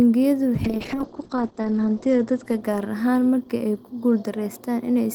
Bangiyadu waxay xoog kuqaataan hantida dadka gaar ahaan marka ayku guul daraysteen inay